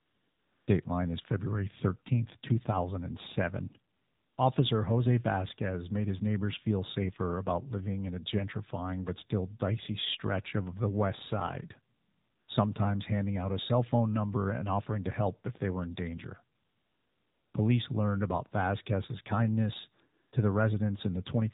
Dateline is February 13th, 2007. Officer Jose Vasquez made his neighbors feel safer about living in a gentrifying but still dicey stretch of the West Side, sometimes handing out a cell phone number and offering to help if they were in danger. Police learned about Vasquez's kindness to the residents in the